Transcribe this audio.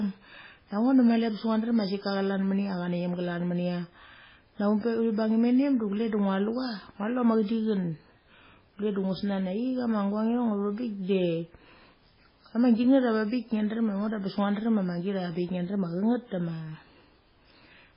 cheng. De ngo de mali abes ngua drem ia chalan minia ka na ngiem chlan minia ia. Da ut pe ithi bang imeni de chule de ngua lu cha. Ngua lu chama chedichen kule de ngu snan ia ithi kama guangnge thong avong de ama gignet ava bik. Ngia drem ia ngo da bes ngua drem ia ma git ngia drem ngo da bes ngua drem ia ma git a ava bik ngia drem ia